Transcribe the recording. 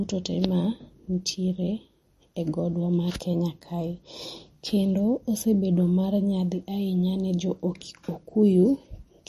duto te mantiere e godno mar kenya kae kendo oseedo mar nyadhi ahinya ne jo okuyu kendo